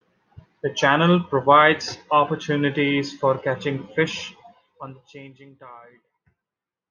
The channel provides opportunities for catching fish on the changing tide.